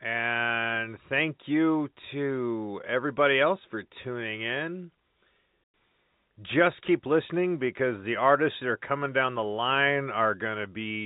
And thank you to everybody else for tuning in. Just keep listening because the artists that are coming down the line are going to be